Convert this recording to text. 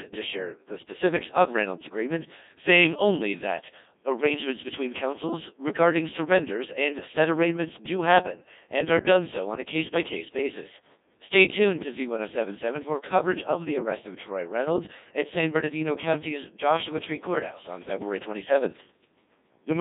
to share the specifics of Reynolds' agreement, saying only that arrangements between counsels regarding surrenders and said arraignments do happen and are done so on a case by case basis. Stay tuned to Z1077 for coverage of the arrest of Troy Reynolds at San Bernardino County's Joshua Tree Courthouse on February 27th. The